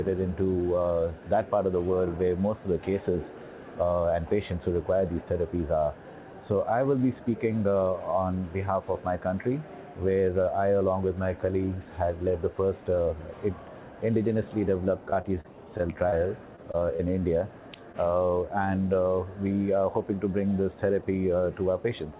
into uh, that part of the world where most of the cases uh, and patients who require these therapies are. So I will be speaking on behalf of my country, where I, along with my colleagues, had led the first indigenously developed CAR-T cell trial in India uh, and uh, we are hoping to bring this therapy uh, to our patients